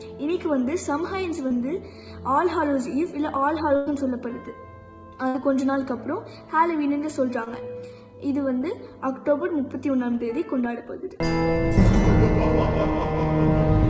இன்னைக்கு வந்து சம்ஹைன்ஸ் வந்து ஆல் ஹாலோஸ் ஈவ் இல்லை ஆல் ஹாலோஸ்னு சொல்லப்படுது அது கொஞ்ச நாளுக்கு அப்புறம் ஹாலோவீன்னு சொல்கிறாங்க இது வந்து அக்டோபர் முப்பத்தி ஒன்றாம் தேதி கொண்டாடப்படுது